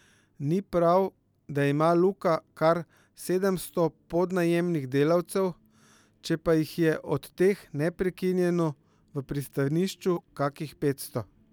Ni prav, da ima Luka kar sedemsto podnajemnih delavcev, če pa jih je od teh neprekinjeno v pristanišču kakih petsto.